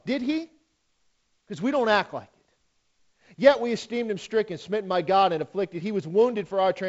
Did he? Because we don't act like it. Yet we esteemed him stricken, smitten by God, and afflicted. He was wounded for our